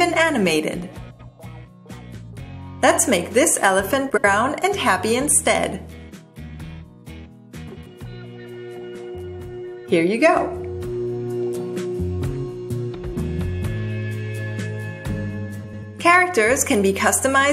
animated. Let's make this elephant brown and happy instead. Here you go! Characters can be customized